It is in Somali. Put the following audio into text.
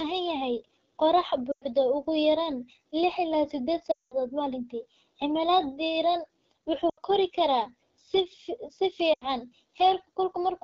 baahan yahay qorrax buuxda ugu yaraan lix ila sideed saacadood maalintii. Cimilada diiran Wuxuu kori karaa si fiican heerkulku markuu